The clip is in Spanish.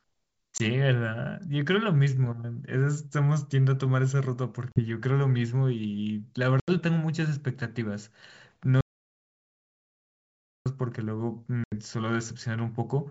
Sí, ¿verdad? Yo creo lo mismo. Eso es- Estamos yendo a tomar esa ruta porque yo creo lo mismo y la verdad le tengo muchas expectativas. No porque luego me suelo decepcionar un poco,